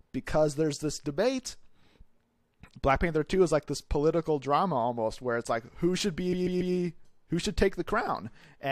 because there's this debate. Black Panther 2 is like this political drama almost where it's like who should be who should take the crown